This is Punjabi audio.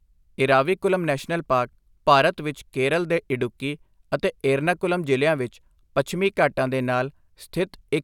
ਇਰਾਵੀਕੁਲਮ ਨੈਸ਼ਨਲ ਪਾਰਕ ਭਾਰਤ ਵਿੱਚ ਕੇਰਲ ਦੇ ਇਡੁੱਕੀ ਅਤੇ ਏਰਨਾਕੁਲਮ ਜ਼ਿਲ੍ਹਿਆਂ ਵਿੱਚ ਪੱਛਮੀ ਘਾਟਾਂ ਦੇ ਨਾਲ ਸਥਿਤ ਇੱਕ